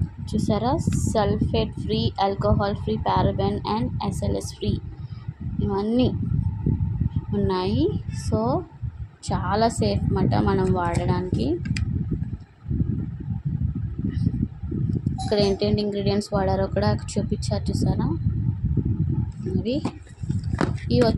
చూసారా sulphate free alcohol free paraben and SLS free ఇవన్నీ ఉన్నాయి సో చాలా సేఫ్ అన్నమాట మనం వాడడానికి ఇక్కడ ఏంటేంటి ఇంగ్రీడియంట్స్ వాడారో కూడా చూపించారు చూసారా అవి ఇవి